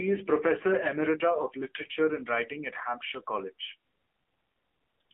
is Professor Emerita of literature and writing at Hampshire College.